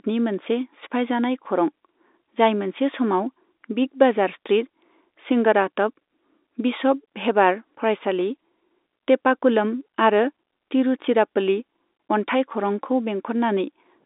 मोनसे सिफायजानाय खरं, जाय मोनसे समाव big bazaar street, Singarathope, bishop Heber फरायसालि, टेपाकुलम आरो तिरुचिरापल्ली अनथाइ खरंखौ बेंखननानै